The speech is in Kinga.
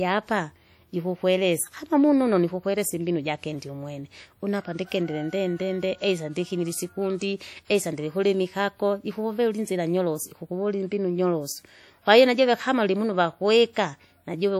apa? jikukwelesa. Kama mununo nikukweresa imbinu iji akindie umwene, une apa ndekendire nde- nde- nde eidha ndimikile isikundi eidha ndilikulimikako ikuvuviri ulinzira nyorosi ikuwula imbinu nyoroso, Kwahiyo najuve kama alimunu vakuika najuve